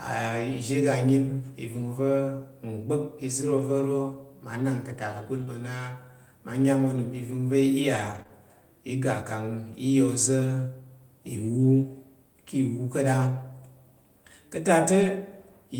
izhe ga nyin ivəngva̱ nggbak izər oza̱ ro, ma nang ka̱ ta ka̱kul pa̱ r’a ma nyan onəm i̱vəngva̱ t iya t ga kang t ya oza̱ iwu ka̱ iwu ka̱t a. Ka̱ ta te